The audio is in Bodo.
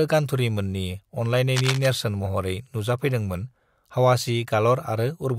गान्थुरीमोननि अनलायनायनि नेर्सोन महरै नुजाफैदोंमोन हावासी गालर आरो